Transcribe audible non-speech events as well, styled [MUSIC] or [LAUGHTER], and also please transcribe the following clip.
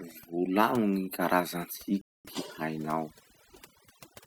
Volagno gny karaza siky [NOISE] hainao.